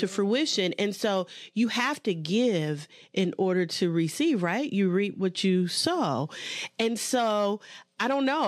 to fruition. And so you have to give in order to receive, right? You reap what you sow. And so I don't know.